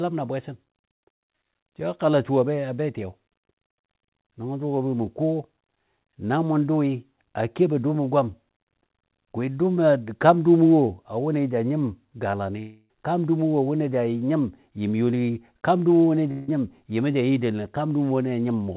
yəlam na bwesən sai kala su a bɛtɨyo, nəngɔ jʊgɔ a bwɨ mə ko na mʊn dʊʊi a kebɔ dʊʊmɔ gwam kaam dʊʊmɔ wo wʊnɨ ja nyɨm galanɨ, kaam dʊʊmɔ wo wʊnɨ ja nyim yɨm youlɨgɨ, kaam dʊʊmɔ wo wʊnɨ nyɨm yɨmɔ ja yi delənɨ, kaam dʊʊmɔ wo wʊnɨ a nyim mʊgɔ